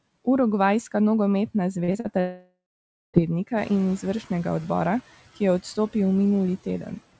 Urugvajska nogometna zveza ta predsednika in izvršnega odbora, ki je odstopil minuli teden.